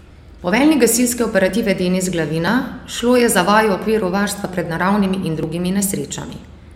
Poveljnik gasilske operative Denis Glavina: "Šlo je za vajo v okviru varstva pred naravnimi in drugimi nesrečami.